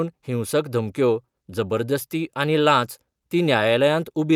हिंसक धमक्यो, जबरदस्ती आनी लांच, ती न्यायालयांत उबी